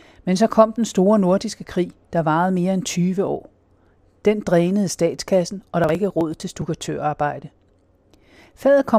Men så kom den store nordiske krig, der varede mere end 20 år. Den drænede statskassen, og der var ikke råd til stukatørarbejde. Faget kommer